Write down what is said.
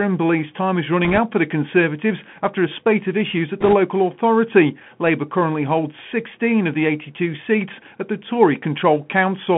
believes time is running out for the Conservatives after a spate of issues at the local authority. Labour currently holds 16 of the 82 seats at the Tory controlled council.